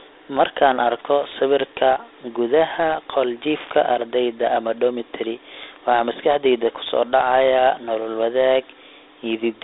Markaan arko sawirka gudaha qol jiifka ardayda – ama dormitory waxaa maskaxdayda kusoo dhacaya nolol wadaag, yididiilo